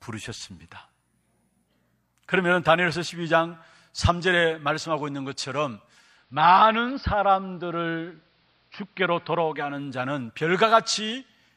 부르셨습니다. 그러면 다니엘서 12장 3절에 말씀하고 있는 것처럼 많은 사람들을 주께로 돌아오게 하는 자는 별과 같이